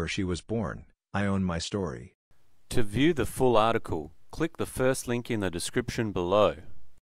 she was born. I own my story. To view the full article, click the first link in the description below.